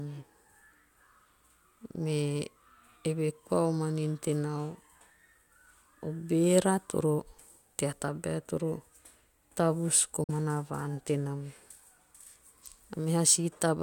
Me eve koa o manin tenaa o bera toro tea tabae toro tavus komana vaan tenam. Meha i taba